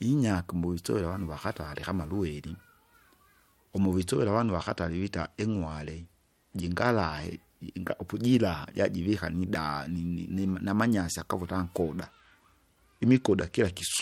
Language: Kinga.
inyake umbuvisuvila avanu vakatale kama lueli, umo visuvila avanu vakatali vita, ing'wale, jingalahe ji- nga upujilaha jajiika nidaa ni- ni- nim- namanyasi akavuta nkuda. Imikuda kila